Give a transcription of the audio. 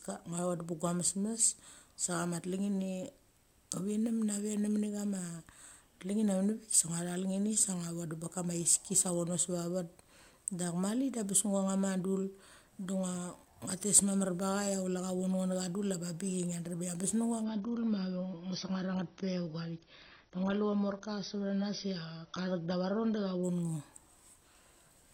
ka de ngua vodem bek gua mes mes. Sa chama tle ngini ngi vinem nave nemini chama tlengina vini vik sa ngua chal ngeni sa vodeb ba kama aiski savono seva vat. Dak mali da beas gonga ma dul, de ngua tes mamat ba cha ia chule cha von ngo ne chama dul ava bik ngia drem ia bes gonga dul ma ngu sangar ang nget pe ve gua thik. Da ngua lu cham morka sevanas ia ka chek da varonde cha von ngo.